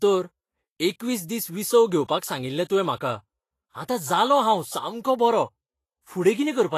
दोतोर, एकवीस दीस विसव घेवपाक सांगिल्लें तुवें म्हाका. आतां जालों हांव सामकों बरो. फुडें कितें करपाचें?